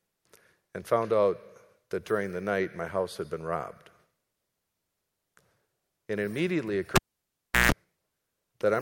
and found out that during the night my house had been robbed. And it immediately occurred that I'm